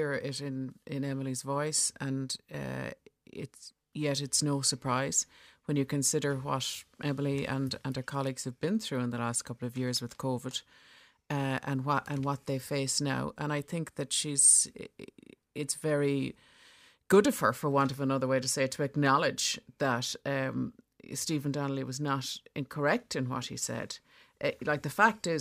it in, in Emily's voice, and uh, it's yet it's no surprise when you consider what Emily and, and her colleagues have been through in the last couple of years with COVID, uh, and what and what they face now. And I think that she's it's very good of her, for want of another way to say it, to acknowledge that um, Stephen Donnelly was not incorrect in what he said. Eh, like the fact is